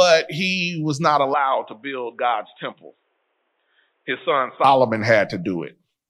But he was not allowed to build God's temple. His son Solomon had to do it.